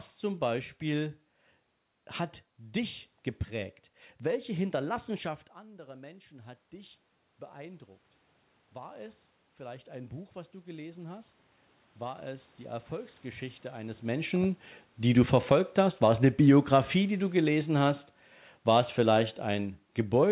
zum Beispiel hat dich geprägt? Welche Hinterlassenschaft anderer Menschen hat dich beeindruckt? War es vielleicht ein Buch, was du gelesen hast? War es die Erfolgsgeschichte eines Menschen, die du verfolgt hast? War es eine Biografie, die du gelesen hast? War es vielleicht ein Gebäude,